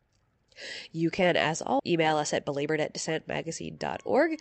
You can, as always, email us at belabored at dissentmagazine.org